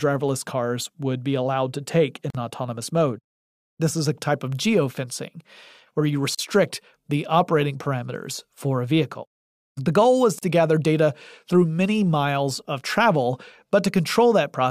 driverless cars would be allowed to take in autonomous mode. This is a type of geofencing where you restrict the operating parameters for a vehicle. The goal was to gather data through many miles of travel but to control that